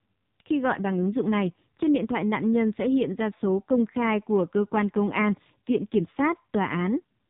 Khi gọi bằng ứng dụng này, trên điện thoại nạn nhân sẽ hiện ra số công khai của cơ quan công an, viện kiểm sát, tòa án,